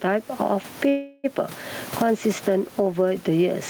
type of paper consistent over the years